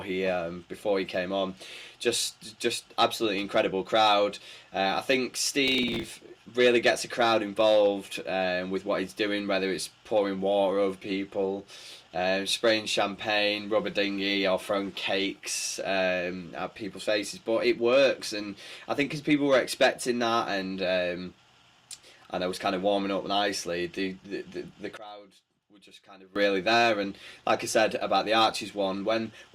he um, before he came on. Just just absolutely incredible crowd. Uh, I think Steve really gets the crowd involved um, with what he's doing, whether it's pouring water over people, um, spraying champagne, rubber dinghy, or throwing cakes um, at people's faces. But it works, and I think because people were expecting that, and um, and I was kind of warming up nicely, the, the, the crowd were just kind of really there. And like I said about the Arches one, when,